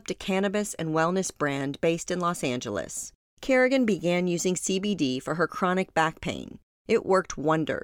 a cannabis and wellness brand based in Los Angeles. Kerrigan began using CBD for her chronic back pain. It worked wonders,